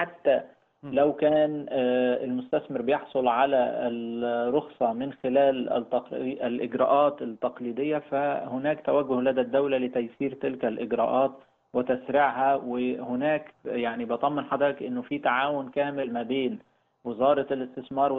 حتى لو كان آه، المستثمر بيحصل على الرخصة من خلال التق... الإجراءات التقليدية فهناك توجه لدى الدولة لتيسير تلك الإجراءات وتسريعها وهناك يعني بطمن حضرتك انه في تعاون كامل ما بين وزارة الاستثمار